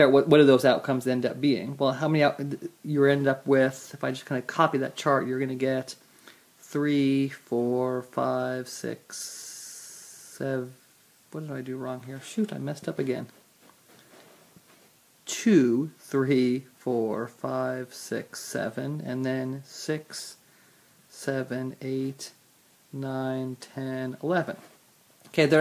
what, what do those outcomes end up being. Well, how many out, you end up with, if I just kind of copy that chart, you're going to get three, four, five, six, seven. what did I do wrong here? Shoot, I messed up again. Two, three, four, five, six, seven, and then six, seven, eight, nine, ten, eleven. Okay, there